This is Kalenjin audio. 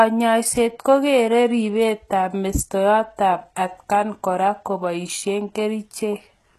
Kanyoiset ko kere ribetab mistoetab atkan kora keboishe kerichek.